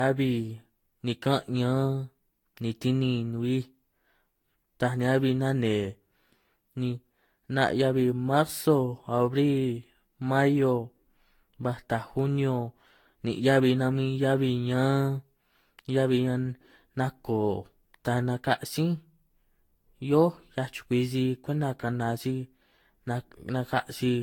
abi nikan' ñaan ni ti'ni nuhuij taaj ni abi nane, ni 'na' hiabi marsu, abri, mayu, ba taaj juniu, nin' hiabi nan bin hiabi ñaan hiabi ñan nako ta naka' sí hioó 'hiaj chukwi sij kwenta kanaj sij nakaj sij,